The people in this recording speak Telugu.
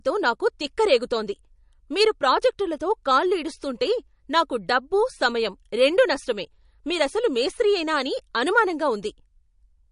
నాకు తిక్క రేగుతోంది. మీరు ప్రాజెక్టులతో కాళ్ళీడుస్తుంటే నాకు డబ్బు సమయం రెండూ నష్టమే, మీరసలు మేస్త్రీయేనా అని అనుమానంగా ఉంది!